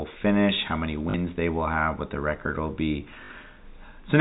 will finish, how many wins they will have, what the record will be. So